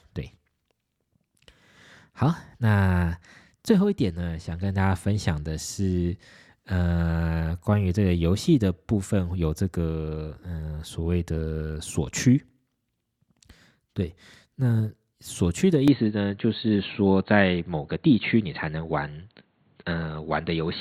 对，好，那最后一点呢，想跟大家分享的是，呃，关于这个游戏的部分，有这个嗯所谓的锁区。对，那锁区的意思呢，就是说在某个地区你才能玩，嗯，玩的游